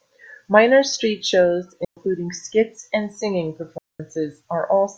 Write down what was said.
Minor street shows including skits and singing performances are also